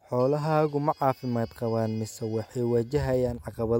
Xoolahaagu ma caafimaad qabaan mise waxay wajahayaan caqabado?